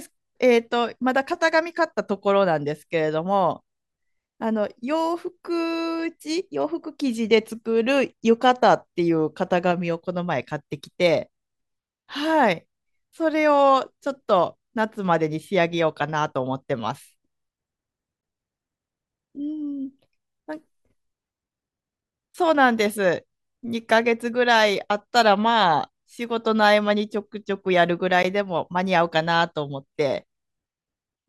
す。えっと、まだ型紙買ったところなんですけれども、あの洋服地洋服生地で作る浴衣っていう型紙をこの前買ってきて、はい、それをちょっと夏までに仕上げようかなと思ってます。うん、あそうなんです。2ヶ月ぐらいあったらまあ仕事の合間にちょくちょくやるぐらいでも間に合うかなと思って。